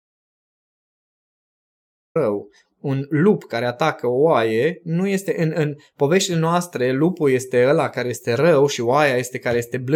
rău un lup care atacă o oaie, nu este în, în poveștile noastre, lupul este ăla care este rău și oaia este care este